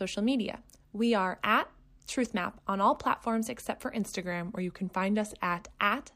social media. We are at Truth Map on all platforms except for Instagram, where you can find us at, at